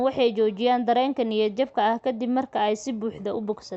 waxay joojiyaan dareenka niyad-jabka ka dib marka ay si buuxda u bogsadaan.